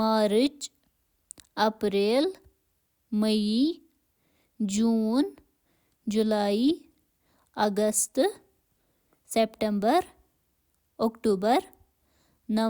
مارچ، اپریل، میی، جوٗن، جُلای، اگست، ستمبر، اکتوبر،